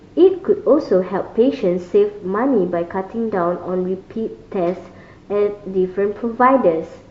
it could also help patients save money by cutting down on repeat tests at different providers